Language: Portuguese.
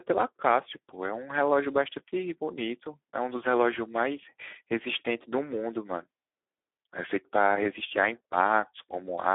pela Casio, pô. É um relógio bastante bonito. É um dos relógios mais resistentes do mundo, mano. É feito para resistir a impactos como